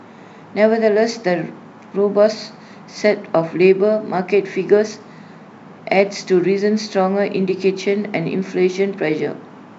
nevertheless the robust set of labour market figures adds to recent stronger and inflation pressure